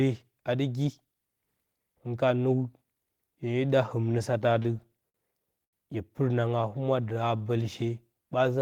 adɨ gi, hɨn kana nəw hye dɨ ɗa hɨmnə satə adɨ hye pir nanga hye pir nanga a humwa dɨ a bəlshe, ɓaa